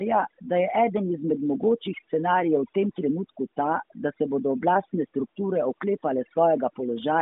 da je eden izmed mogočih scenarijev v tem trenutku ta, da se bodo oblastne strukture oklepale svojega položaja